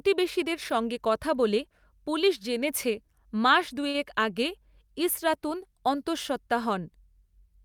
প্রতিবেশীদের সঙ্গে কথা বলে পুলিশ জেনেছে মাস দুয়েক আগে ইসরাতুন অন্তসঃত্ত্বা হন